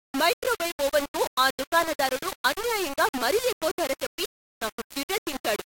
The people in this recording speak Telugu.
మైక్రోవేవ్ ఓవెన్కు ఆ దుకాణదారుడు అన్యాయంగా మరీ ఎక్కువ ధర చెప్పి నాకు చిర్రెత్తించాడు.